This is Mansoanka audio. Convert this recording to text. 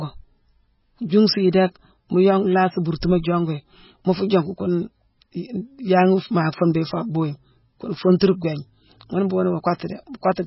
juunsu yi déck mu yongu-lhaasi buurtuma jongu yi. Mu fuu jongu kune-i-yanghi maakh fuune mbéé faa bhuyima. Ghune fongtarune gwéégne. Ghune mbhuughune ma kottu déé. Mu kottu